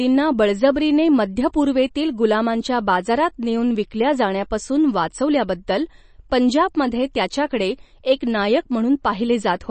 मुलींना बळजबरीने मध्यपूर्वेतील गुलामांच्या बाजारात नेऊन विकल्या जाण्यापासून वाचवल्याबद्दल, पंजाबमध्ये त्याच्याकडे एक नायक म्हणून पाहिले जात